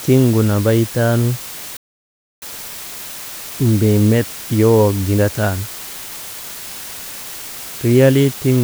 tiŋu nambaytaanu bee met yowoo gindataani, riyalii tiŋgu